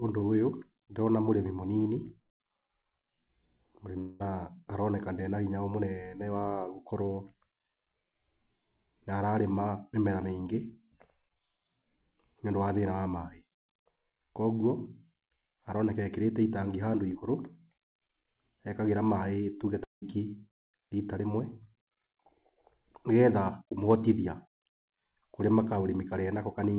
ũndũ ũyũ ndĩrona mũrĩmi mũnini. Mũrĩmi aroneka ndarĩ na hinya mũnene wa gũkorwo nĩararĩma mĩmera mĩingĩ, nĩũndũ wa thĩna wa maaĩ. Koguo aroneka ekĩrĩte itangi handũ igũrũ, ekagĩra maaĩ tuge ta wiki rita rĩmwe, nĩgetha kũmũhotithia kũrĩma kaũrĩmi karĩa enako kanini,